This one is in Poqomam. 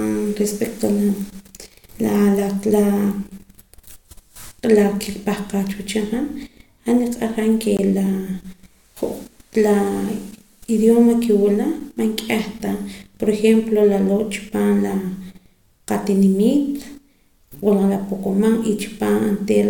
respecto ke kipahqaa cha wehchin han ke la iidoma ke wula man k'ieh ta por ejemplo chi paam la qatinimiit wula la poqomam y chipaam onteera